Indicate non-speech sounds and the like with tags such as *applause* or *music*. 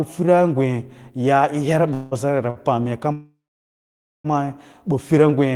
fira ngwee yaa yi her ɓas two yara yi pam mee kama *noise* bə fira ngwee